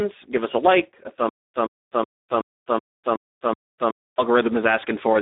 give us a like, a thumbs algorithm is asking for